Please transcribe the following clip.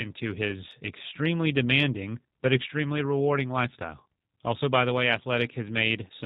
into his extremely demanding but extremely rewarding lifestyle. Also, by the way, Athletic has made